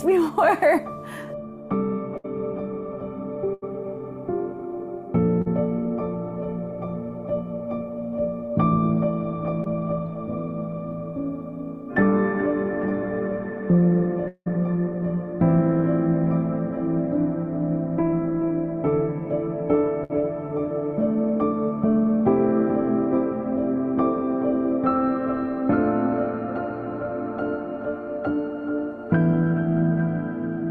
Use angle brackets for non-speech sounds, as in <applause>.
<laughs> before.